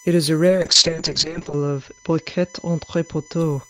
It is a rare extant example of "briquette-entre-poteaux"